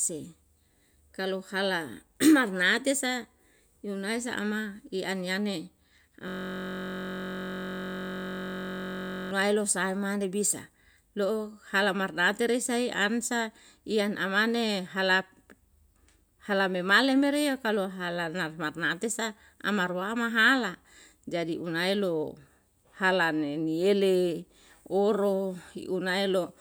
kalu hala magnate sa yunai sa ama i an yane waelo sae mane bisa loo hala marnate resai ansa i an amane hala memale mer iyo kalo hala marnate sa amar wama hala jadi unaielo hala niyele woro unaielo